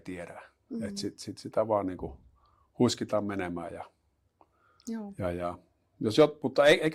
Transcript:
tiedä. Mm. Et sit, sit sitä vaan niin kuin huiskitaan menemään ja, Joo. ja, ja jos jo, mutta eikä